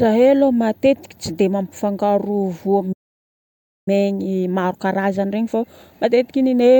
Zahay aloha matetiky tsy dia mampifangaro voamaigny maro karazagny regny fô matetiky ny anay